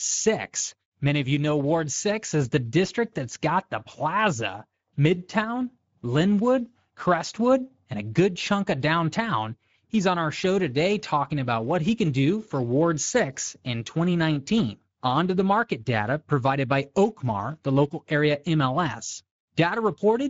6. Many of you know Ward 6 as the district that's got the plaza, Midtown, Linwood, Crestwood, and a good chunk of downtown. He's on our show today talking about what he can do for Ward 6 in 2019. On to the market data provided by Oakmar, the local area MLS. Data reported